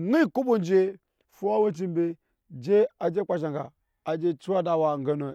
ŋai ekobo enje nara aweci mbee je aje kpaa enshe aga aje ciya ede wa ngenɔ